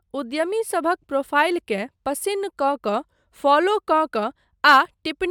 उद्यमीसभक प्रोफाइलकेँ पसिन्न कऽ कऽ, फॉलो कऽ कऽ आ टिप्पणी